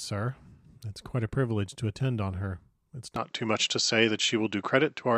sir. It's quite a privilege to attend on her. It's not too much to say that she will do credit to our